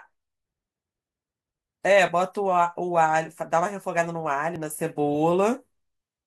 É, bota o a- o alho, fa- dá uma refogada no alho, na cebola.